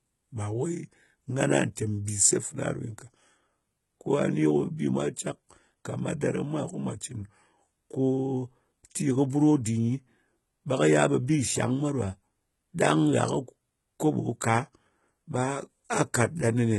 Ba wey ngana tè mbìse fana ɗo nyi ka. Ka ni bi mwa cyak, ka madara mwa, ko mwà cɨn tii kɨ burodi nyi, ɓe kɨ yal, ɓe bì shàng mwa ɗo ɗa. Ɗang gha kɨ koɓo ka, ɓa kàt ɗa nɨne.